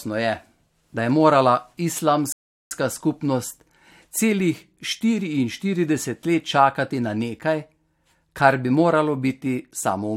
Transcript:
je, da je morala islamska skupnost celih štiriinštirideset let čakati na nekaj, kar bi moralo biti